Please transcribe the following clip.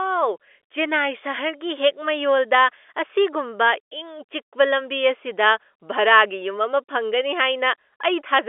ꯋꯥꯎ! ꯆꯦꯟꯅꯥꯏ ꯁꯍꯔꯒꯤ ꯍꯦꯛ ꯃꯌꯣꯜꯗ ꯑꯁꯤꯒꯨꯝꯕ ꯏꯪ ꯆꯤꯛꯄ ꯂꯝꯕꯤ ꯑꯁꯤꯗ ꯚꯔꯥꯒꯤ ꯌꯨꯝ ꯑꯃ ꯐꯪꯒꯅꯤ ꯍꯥꯏꯅ ꯑꯩ